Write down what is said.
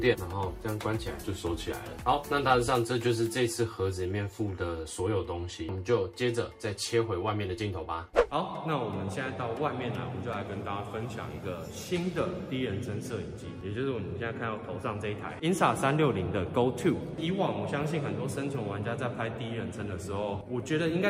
电，然后这样关起来就收起来了。好，那大致上这就是这次盒子里面附的所有东西，我们就接着再切回外面的镜头吧。好，那我们现在到外面来，我们就来跟大家分享一个新的低人声摄影机，也就是我们现在看到头上这一台 Insta 三六零的 Go To。以往我相信很多生存完。人家在拍第一人称的时候，我觉得应该